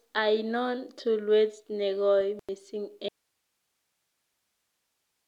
ainon tulwet negoi missing'